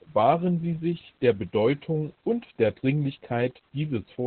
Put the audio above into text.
waren sie sich der Bedeutung und der Dringlichkeit dieses